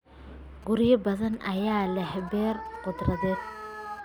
Guryo badan ayaa leh beer khudradeed.